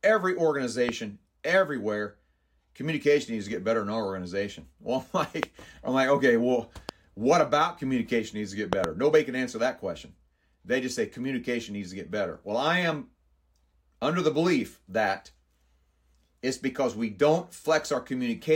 every organization everywhere communication needs to get better in our organization. Well, I'm like, I'm like, okay, well, what about communication needs to get better? Nobody can answer that question. They just say communication needs to get better. Well, I am under the belief that it's because we don't flex our communication